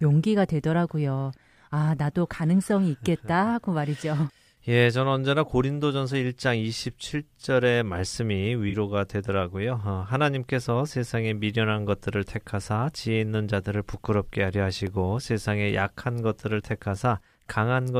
용기가 되더라고요. 아, 나도 가능성이 있겠다 하고 말이죠. 예, 저는 언제나 고린도전서 1장 27절의 말씀이 위로가 되더라고요. 어, 하나님께서 세상에 미련한 것들을 택하사 지혜 있는 자들을 부끄럽게 하려 하시고 세상에 약한 것들을 택하사 강한